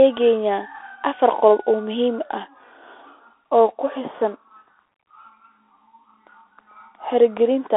eegno afar qodob oo muhiim ah oo khuseeya hirgelinta